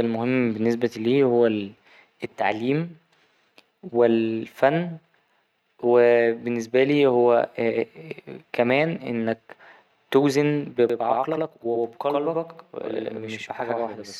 المهم بالنسبة لي هو التعليم والفن وبالنسبالي هو كمان إنك توزن بعقلك وبقلبك مش بحاجة واحدة بس.